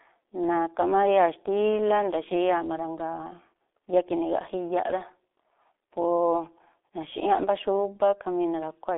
naka má áyáa̱ xtílá nda̱xíyáa̱ má rá, jngáa̱ yáá ke nigaꞌjá iyaꞌ rá, po na̱xi̱ꞌñáꞌ mbá xúbá khamí na̱ra̱khuáa̱